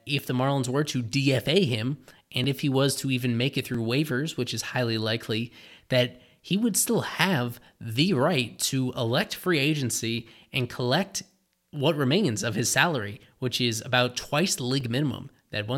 if the Marlins were to DFA him and if he was to even make it through waivers, which is highly likely, that he would still have the right to elect free agency and collect what remains of his salary, which is about twice the league minimum. That once